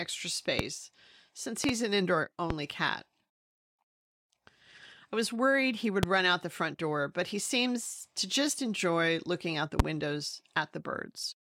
extra space since he's an indoor only cat. I was worried he would run out the front door, but he seems to just enjoy looking out the windows at the birds.